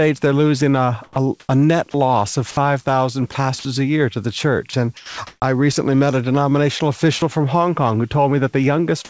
States they're losing a, a, a net loss of 5,000 pastors a year to the church. And I recently met a denominational official from Hong Kong who told me that the youngest